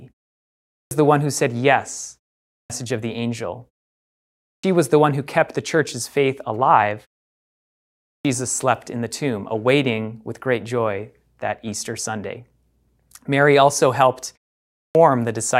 the one who said yes message of the angel, she was the one who kept the church's faith alive Jesus slept in the tomb, awaiting with great joy that Easter Sunday. Mary also helped form the